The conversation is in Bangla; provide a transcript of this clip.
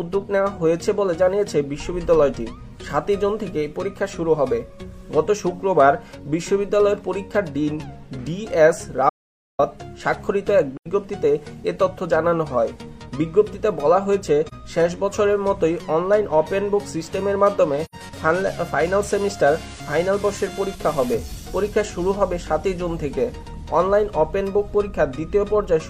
উদ্যোগ নেওয়া হয়েছে বলে জানিয়েছে বিশ্ববিদ্যালয়টি সাতই জুন থেকে পরীক্ষা শুরু হবে গত শুক্রবার বিশ্ববিদ্যালয়ের পরীক্ষার দিন ডিএস রাওত স্বাক্ষরিত এক বিজ্ঞপ্তিতে এ তথ্য জানানো হয় বিজ্ঞপ্তিতে বলা হয়েছে শেষ বছরের মতোই অনলাইন ওপেন বুক সিস্টেমের মাধ্যমে ফাইনাল সেমিস্টার ফাইনাল বর্ষের পরীক্ষা হবে পরীক্ষা শুরু হবে সাতই জুন থেকে অনলাইন ওপেন বুক পরীক্ষার দ্বিতীয় পর্যায়